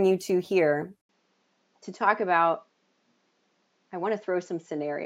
you to here to talk about I want to throw some scenarios